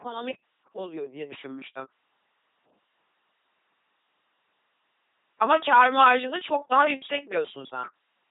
ekonomik oluyor diye düşünmüştüm. Ama kar marjı da çok daha yüksek diyorsun sen.